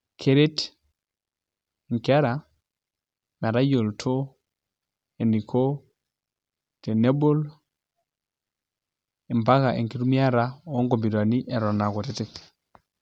keret nkera metayioloito eniko tenebol mpaka enkitumiata onkompyutani eton aa kutitik.